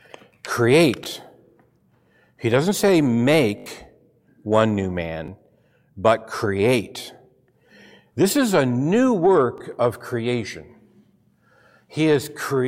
create. He doesn't say make one new man, but create. This is a new work of creation. He has